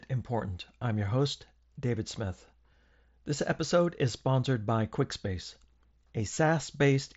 Important? I'm your host, David Smith. This episode is sponsored by Qikspace, a SaaS based